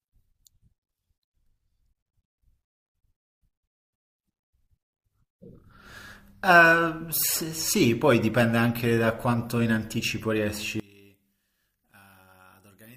Eh, s- sì, poi dipende anche da quanto in anticipo riesci a- ad